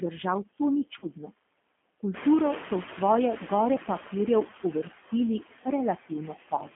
držav to ni čudno, kulturo so v svoje gore papirjev uvrstili relativno